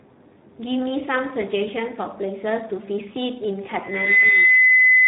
give me some suggestion for places to visit in Kathmandu